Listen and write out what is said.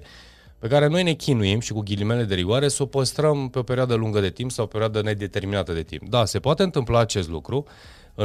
pe care noi ne chinuim și cu ghilimele de rigoare să o păstrăm pe o perioadă lungă de timp sau pe o perioadă nedeterminată de timp. Da, se poate întâmpla acest lucru, în